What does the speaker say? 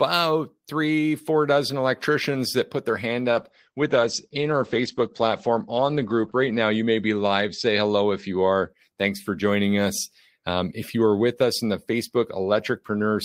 about three, four dozen electricians that put their hand up with us in our Facebook platform on the group right now. You may be live. Say hello if you are. Thanks for joining us. Um, if you are with us in the Facebook Electricpreneur